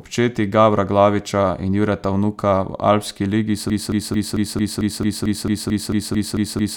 Ob četi Gabra Glaviča in Jureta Vnuka v Alpski ligi